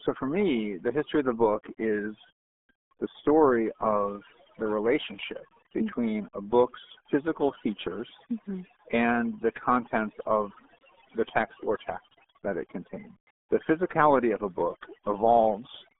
so for me, the history of the book is the story of the relationship between mm-hmm. a book's physical features mm-hmm. and the contents of the text or texts that it contains. The physicality of a book evolves